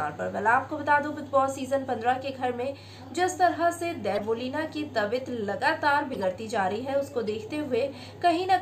channel पर well आपको बता दो बिग बॉस सीजन पंद्रह के घर में जिस तरह से देवोलिना की तबियत लगातार बिगड़ती जा रही है उसको देखते हुए कहीं ना